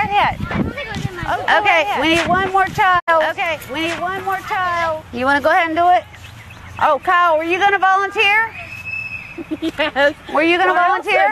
Go to my oh, go right ahead. Okay, we need one more child. I'll do it. You want to go ahead and do it? Oh, Kyle, were you going to volunteer? yes. Were you going to volunteer?